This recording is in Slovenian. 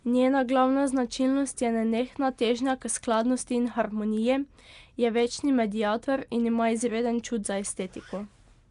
Njena glavna značilnost je nenehna težnja k skladnosti in harmoniji, je večni mediator in ima izreden čut za estetiko.